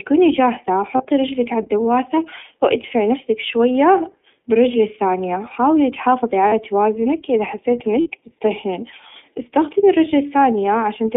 تكوني چاهزه حطي رچلك على الدواسه و إدفعي نفسك شويه بالرچل الثانيه حاولي تحافظي على توازنك إذا حسيتي إنك بطيحين إستخدمي الرچل الثانيه عشان